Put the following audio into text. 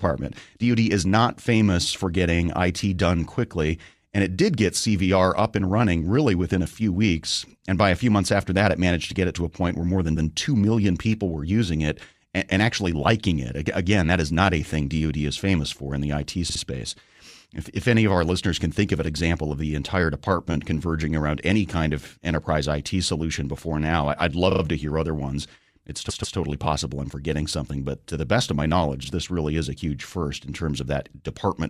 Department. DoD is not famous for getting IT done quickly. And it did get CVR up and running really within a few weeks. And by a few months after that, it managed to get it to a point where more than 2 million people were using it and, actually liking it. Again, that is not a thing DoD is famous for in the IT space. If, if any of our listeners can think of an example of the entire department converging around any kind of enterprise IT solution before now, I'd love to hear other ones it's totally possible I'm forgetting something, but to the best of my knowledge, this really is a huge first in terms of that department